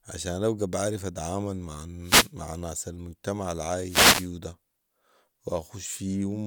عشان ابقي بقدر اتعامل مع ناس المجتمع العايش فيو ده واخش فيهم